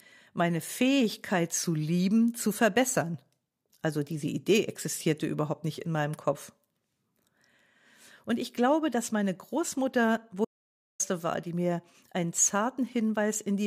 meine Fähigkeit zu lieben zu verbessern. Also diese Idee existierte überhaupt nicht in meinem Kopf. Und ich glaube, dass meine Großmutter wohl erste war, die mir einen zarten Hinweis in die